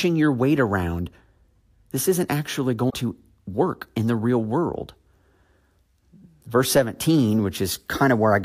your weight around, this isn't actually going to work in the real world. Verse 17, which is kind of where I